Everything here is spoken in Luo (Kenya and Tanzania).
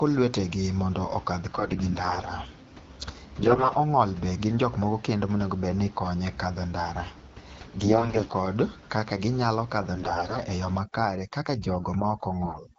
lwetegi mondo okadhkodgi ndara. Joma ong'ol be gin jok moko kedno monegobedni ikonyo e kadho ndara. Gionge kod kaka ginyalo kadho ndara e yo makare kaka jogo ma ok ong'ol.